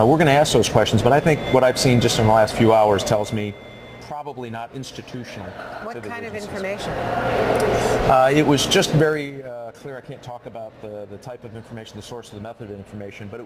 Uh, we're going to ask those questions, but I think what I've seen just in the last few hours tells me probably not institutional. What kind of information? Uh, it was just very uh, clear. I can't talk about the, the type of information, the source of the method of information, but it